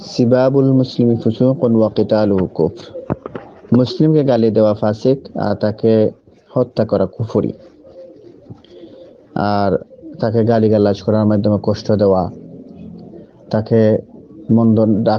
সিবাবুল মুসলিম ফুসুকুন ওয়াকিতাল কুফর মুসলিমকে গালি দেওয়া ফাসিক আর তাকে হত্যা করা কুফরি আর তাকে গালিগালাজ করার মাধ্যমে কষ্ট দেওয়া তাকে মন্দ ডাক